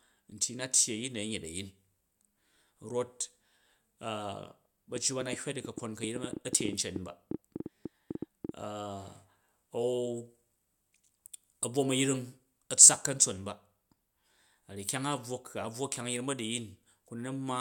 nti na tyi ayin na nyet ayin rof ajju ba a na hyara di kakon kayring a tyei men ba an a̱twom a̱yring a a tssak ka̱ntson ba, a ryi kyang a a bvwo, ka bvwo kyang yring ba̱duyin kuna